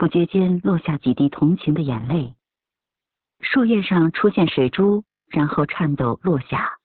不觉间落下几滴同情的眼泪，树叶上出现水珠，然后颤抖落下。